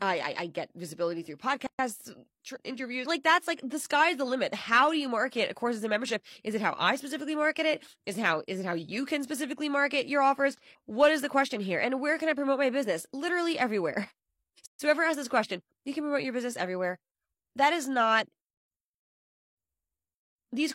I, I, I get visibility through podcasts, tr- interviews. Like that's like the sky's the limit. How do you market a course as a membership? Is it how I specifically market it? Is it how is it how you can specifically market your offers? What is the question here? And where can I promote my business? Literally everywhere. So whoever asks this question, you can promote your business everywhere. That is not these